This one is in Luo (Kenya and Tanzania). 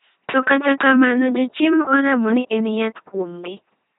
To kata kamano jochiemo oramo ni en yath kuomgi.